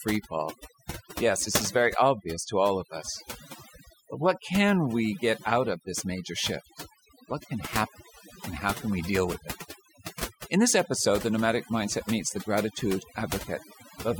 free fall. Yes, this is very obvious to all of us. But what can we get out of this major shift? What can happen and how can we deal with it? In this episode, the Nomadic Mindset meets the gratitude advocate,